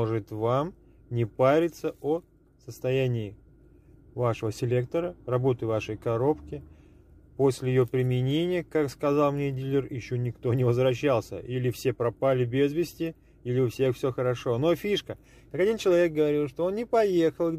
поможет вам не париться о состоянии вашего селектора, работы вашей коробки. После ее применения, как сказал мне дилер, еще никто не возвращался, или все пропали без вести – или у всех все хорошо. Но фишка. Как один человек говорил, что он не поехал к